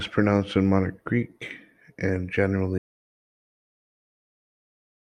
is pronounced in Modern Greek, and generally